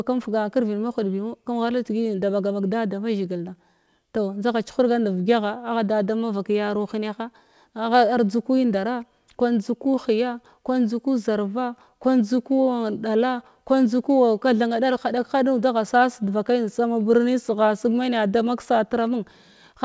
fugan kirvid mahud bimu kəm ghala degiri da baya ɓag da da mazhigil na toh njdagha chuhurgan devigyagha agha da da mavak yaru henaha agha ar dzukku undara kan dzukku hiya kwan dzukku zarra kwan dzukku n-n-n ɗala kwan dzukku au kathanna ɗal haɗak haɗek nud agha sas devakai sa ma kesa tira mun